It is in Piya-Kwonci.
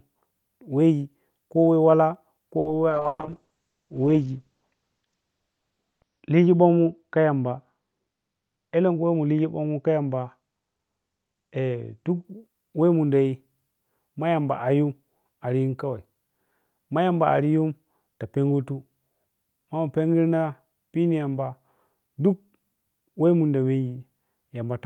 weji ko wla ko a walam weji lizhigbommu ka yamab elen kui weh mun lizhi gbommu ka yamba eh du kweh munda yi ma yamba a yum ayum kawai ma yamba aryim ta pengurtu mamun pergita pini yamba duk weh munda yi yamba